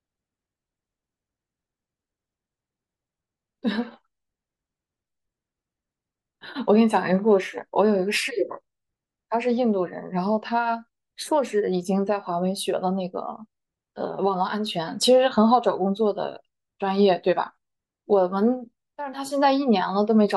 我给你讲一个故事。我有一个室友，他是印度人，然后他硕士已经在华为学了那个呃网络安全，其实很好找工作的专业，对吧？我们，但是他现在一年了都没找